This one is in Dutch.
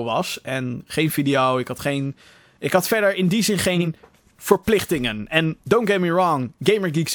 was en geen video, ik had geen. Ik had verder in die zin geen verplichtingen. En don't get me wrong, Gamergeeks